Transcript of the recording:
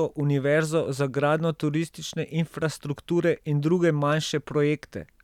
univerzo, za gradnjo turistične infrastrukture in druge manjše projekte.